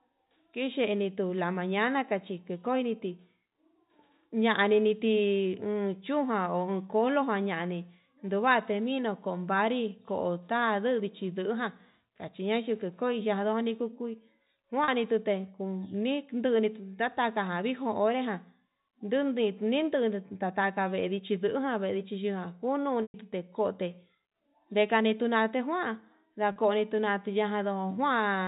kixhenitu la mañana chi kei koniti ñaniniti en chún jan ho kolo jan ñanii nduvate nimo konvari koo ta'a nduu ndichi nduján, kaña nduko koi kayoni kuu kuani ndute kunii nduu nitakajan unii onré ndundi nikunu tataka ve'e xhichi nduujan vendi xhiyuján, unoni tekote ndekane tenjuate njuan bdakonitu yandoo kuan